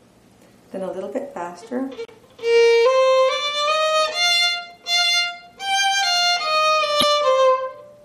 Then a little bit faster.